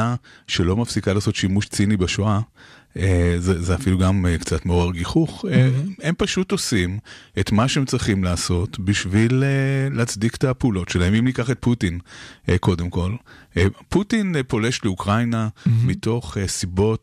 שלא מפסיקה לעשות שימוש ציני בשואה, uh, זה, זה אפילו גם uh, קצת מעורר גיחוך, mm-hmm. uh, הם פשוט עושים את מה שהם צריכים לעשות בשביל uh, להצדיק את הפעולות שלהם. אם ניקח את פוטין uh, קודם כל, אה, פוטין אה, פולש לאוקראינה mm-hmm. מתוך אה, סיבות